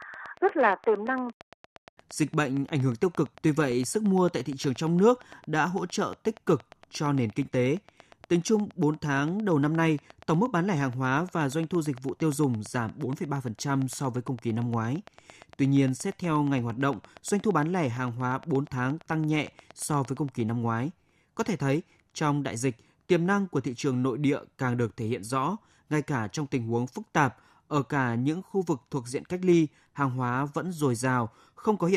rất là tiềm năng dịch bệnh ảnh hưởng tiêu cực. Tuy vậy, sức mua tại thị trường trong nước đã hỗ trợ tích cực cho nền kinh tế. Tính chung 4 tháng đầu năm nay, tổng mức bán lẻ hàng hóa và doanh thu dịch vụ tiêu dùng giảm 4,3% so với cùng kỳ năm ngoái. Tuy nhiên, xét theo ngành hoạt động, doanh thu bán lẻ hàng hóa 4 tháng tăng nhẹ so với cùng kỳ năm ngoái. Có thể thấy, trong đại dịch, tiềm năng của thị trường nội địa càng được thể hiện rõ, ngay cả trong tình huống phức tạp, ở cả những khu vực thuộc diện cách ly, hàng hóa vẫn dồi dào, không có hiện